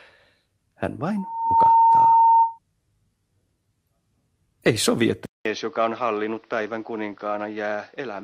hän vain nukahtaa. Ei sovi, että mies, joka on hallinnut päivän kuninkaana, jää elämään.